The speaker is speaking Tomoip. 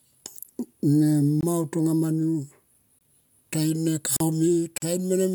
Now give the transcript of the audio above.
ne mau tonga ma niu. Ta hin kahome ta hin mene